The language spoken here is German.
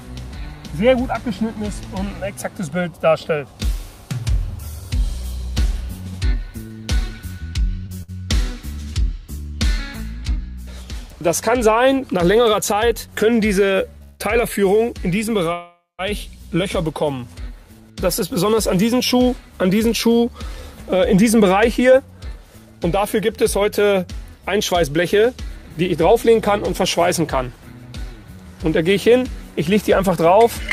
sehr gut abgeschnitten ist und ein exaktes Bild darstellt. Das kann sein, nach längerer Zeit können diese Teilerführungen in diesem Bereich Löcher bekommen. Das ist besonders an diesem Schuh, an diesem Schuh, äh, in diesem Bereich hier. Und dafür gibt es heute Einschweißbleche, die ich drauflegen kann und verschweißen kann. Und da gehe ich hin, ich lege die einfach drauf,